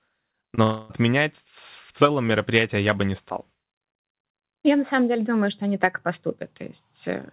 но отменять в целом мероприятие я бы не стал. Я на самом деле думаю, что они так и поступят. То есть э,